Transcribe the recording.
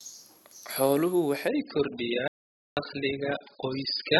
Xooluhu waxay kordhiyaan dakhliga qoyska.